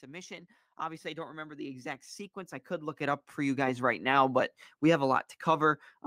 submission. Obviously, I don't remember the exact sequence. I could look it up for you guys right now, but we have a lot to cover.